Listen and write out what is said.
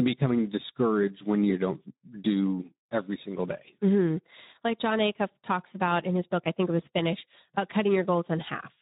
becoming discouraged when you don't do every single day. Mm-hmm. Like Jon Acuff talks about in his book, I think it was Finish, about cutting your goals in half.